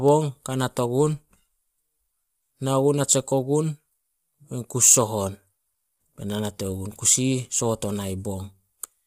bobong kanat ogun, nao gun na tsek ogun, in kus soh on. Be na nate gun, kus i ih soot onai bong.